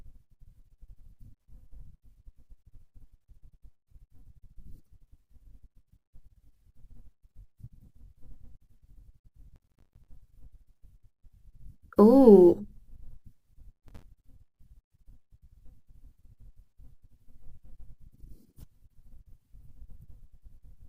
Oh,